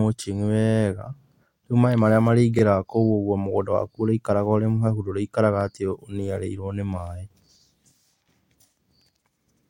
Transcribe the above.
mulching wega, rĩu maĩ marĩa marĩingira kũu ũguo mũgũnda waku ũrĩikaraga wĩ mũhehu ndũrĩikaraga ati uniarĩirwo nĩ maĩ.